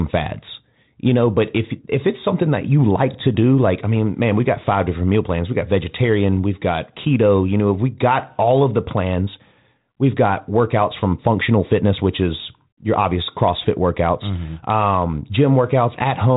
fads you know but if if it's something that you like to do like i mean man we got five different meal plans we got vegetarian we've got keto you know if we got all of the plans we've got workouts from functional fitness which is your obvious crossfit workouts mm-hmm. um, gym workouts at home